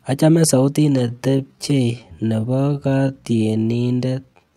Achame sautit netepche nebo katyenindet,